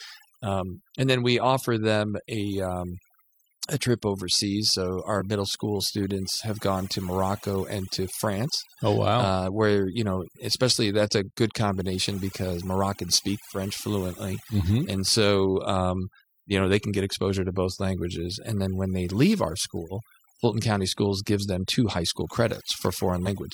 Um, and then we offer them a um, a trip overseas. So our middle school students have gone to Morocco and to France. Oh wow! Uh, where you know, especially that's a good combination because Moroccans speak French fluently, mm-hmm. and so um, you know they can get exposure to both languages. And then when they leave our school, Fulton County Schools gives them two high school credits for foreign language.